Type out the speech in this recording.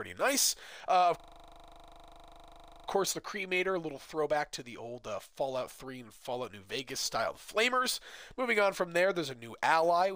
nice. Uh, of course, the cremator, a little throwback to the old uh, Fallout 3 and Fallout New Vegas style flamers. Moving on from there, there's a new ally,